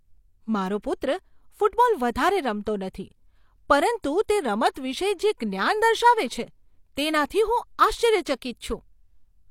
મારો પુત્ર ફૂટબોલ વધારે રમતો નથી પરંતુ તે રમત વિશે જે જ્ઞાન દર્શાવે છે, તેનાથી હું આશ્ચર્યચકિત છું.